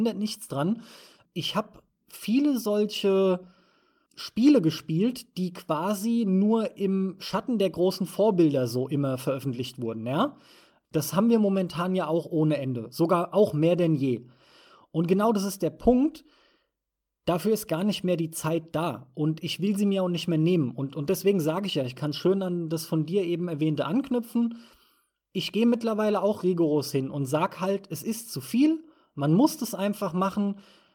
ändert nichts dran ich habe viele solche Spiele gespielt, die quasi nur im Schatten der großen Vorbilder so immer veröffentlicht wurden, ja? Das haben wir momentan ja auch ohne Ende, sogar auch mehr denn je. Und genau das ist der Punkt. Dafür ist gar nicht mehr die Zeit da und ich will sie mir auch nicht mehr nehmen. Und, und deswegen sage ich ja, ich kann schön an das von dir eben erwähnte anknüpfen. Ich gehe mittlerweile auch rigoros hin und sag halt, es ist zu viel, man muss das einfach machen,